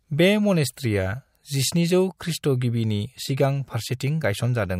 बे मनेस्त्रीया 1700 ख्रीष्ट' गिबिनि सिगां फारसेथिं गायसन जादोंमोन।